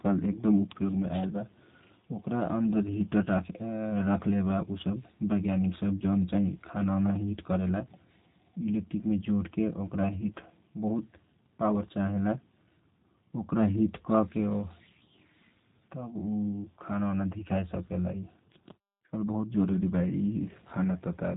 बहुत प्रयोग में आयल बा ओकरा अनदर हिटर डालले बा जौन बैज्ञानीक सब रखले बा जौन खाना ओना हीत करेला इलेट्रिक मे जोडके एकारा बहुत हीट चाहेला ओकरा हिट करके खानाओनाधिकाय ला